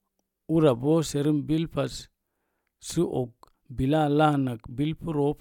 ura boo serəm bil pas sə og bilaa laanak bil pu roopa